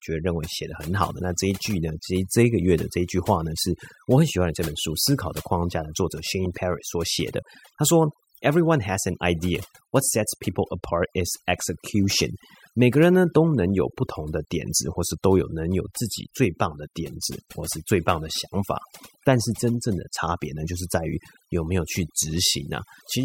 觉得认为写的很好的。那这一句呢，这这一个月的这一句话呢，是我很喜欢的这本书《思考的框架》的作者 Shane Paris 所写的。他说：“Everyone has an idea. What sets people apart is execution.” 每个人呢都能有不同的点子，或是都有能有自己最棒的点子，或是最棒的想法。但是真正的差别呢，就是在于有没有去执行啊。其实